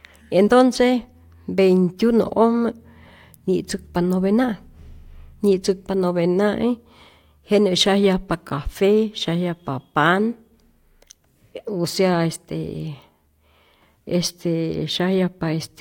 entonce veintiuno'ojmä, nyi'tzäkpa novena', nyi'tzäkpa novena'i, jenä syajyajpa café, syajyajpa pan, u sea este este syajyajpa este